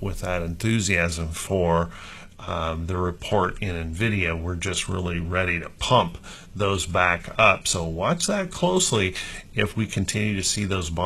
with that enthusiasm for um, the report in NVIDIA, we're just really ready to pump those back up. So watch that closely if we continue to see those